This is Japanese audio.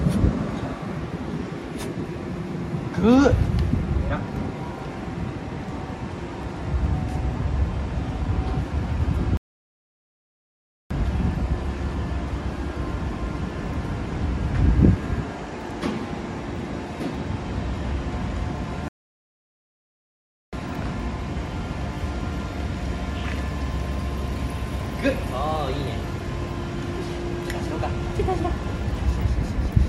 グーグッああいいね